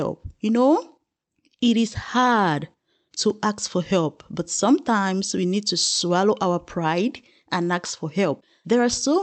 help. You know, it is hard to ask for help, but sometimes we need to swallow our pride and ask for help. There are so